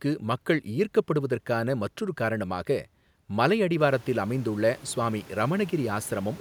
மக்கள் ஈர்க்கப்படுவதற்கான மற்றொரு காரணமாக மலை அடிவாரத்தில் அமைந்துள்ள சுவாமி ரமணகிரி ஆசிரமம்